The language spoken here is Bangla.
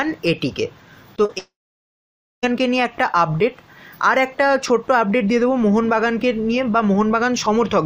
এটিকে তো মোহনবাগানকে নিয়ে একটা আপডেট আর একটা ছোট্ট আপডেট দিয়ে দেবো মোহনবাগানকে নিয়ে বা মোহনবাগান সমর্থকদের